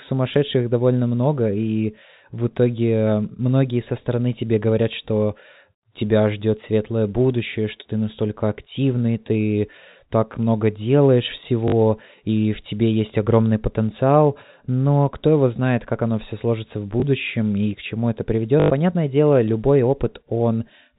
сумасшедших довольно много, и в итоге э, многие со стороны тебе говорят, что тебя ждет светлое будущее, что ты настолько активный, ты так много делаешь всего, и в тебе есть огромный потенциал, но кто его знает, как оно все сложится в будущем и к чему это приведет. Понятное дело, любой опыт, он